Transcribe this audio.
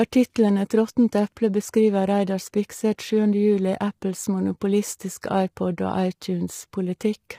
tittelen "Et råttent eple" beskriver Reidar Spigseth 7. juli Apples monopolistiske iPod- og iTunes-politikk.